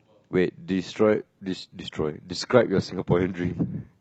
wait destroyed destroy describe you Singapore and dream